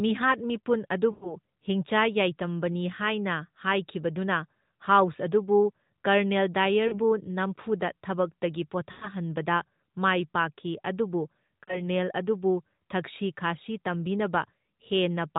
ꯃꯤꯍꯥꯠ ꯃꯤꯄꯨꯟ ꯑꯗꯨꯕꯨ ꯍꯤꯡꯆꯥ ꯌꯥꯏꯇꯝꯕꯅꯤ ꯍꯥꯢꯅ ꯍꯥꯏꯈꯤꯕꯗꯨꯅ ꯍꯥꯎꯁ ꯑꯗꯨꯕꯨ ꯀꯔꯅꯦꯜ ꯗꯥꯏꯌꯔꯕꯨ ꯅꯝꯐꯨꯗ ꯊꯕꯛꯇꯒꯤ ꯄꯣꯊꯥꯍꯟꯕꯗ ꯃꯥꯢ ꯄꯥꯛꯈꯤ ꯑꯗꯨꯕꯨ ꯀꯔꯅꯦꯜ ꯑꯗꯨꯕꯨ ꯊꯛꯁꯤ ꯈꯥꯁꯤ ꯇꯝꯕꯤꯅꯕ ꯍꯦꯟꯅ